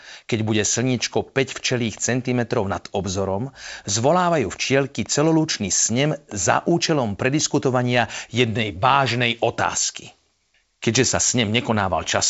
keď bude slničko 5 včelých centimetrov nad obzorom, zvolávajú včielky celolúčný snem za účelom prediskutovania jednej vážnej otázky. Keďže sa snem nekonával